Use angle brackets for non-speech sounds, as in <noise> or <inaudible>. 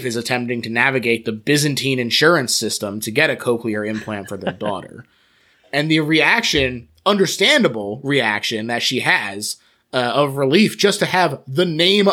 is attempting to navigate the Byzantine insurance system to get a cochlear implant for their <laughs> daughter. and the reaction, understandable reaction that she has uh, of relief just to have the name